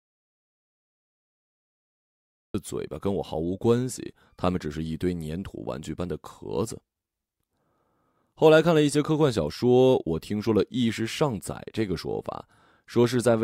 镜子、嘴巴跟我毫无关系，他们只是一堆粘土玩具般的壳子。后来看了一些科幻小说，我听说了意识上载这个说法。说是在